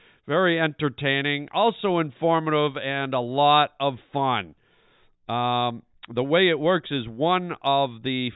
very entertaining, also informative, and a lot of fun. Um, the way it works is one of the